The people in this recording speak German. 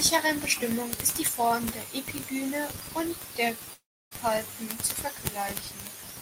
sicheren Bestimmung ist die Form der Epigyne und der Pedipalpen zu vergleichen.